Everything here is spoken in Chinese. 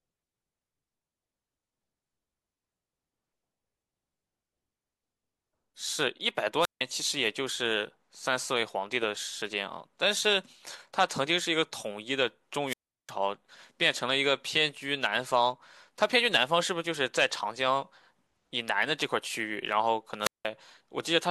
是一百多其实也就是三四位皇帝的时间啊。但是，它曾经是一个统一的中朝，变成了一个偏居南方。它偏居南方，是不是就是在长江以南的这块区域？然后可能在，我记得它